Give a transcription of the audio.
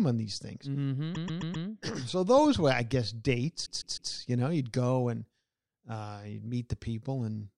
on these things. Mm-hmm. so those were, I guess, dates. You know, you'd go and uh, you'd meet the people, and